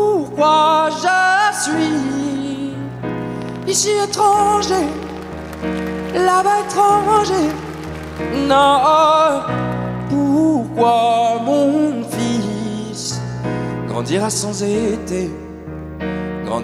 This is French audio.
pourquoi je suis ici étranger, là-bas étranger. Non. grandira sans été,